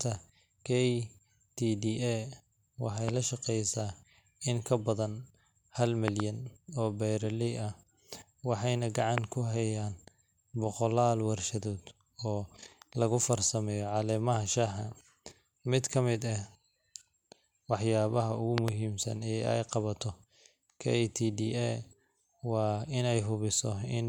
KTDA waxay la shaqaysaa in ka badan hal milyan oo beeraley ah, waxayna gacanta ku hayaan boqolaal warshadood oo lagu farsameeyo caleemaha shaaha. Mid ka mid ah waxyaabaha ugu muhiimsan ee ay qabato KTDA waa inay hubiso in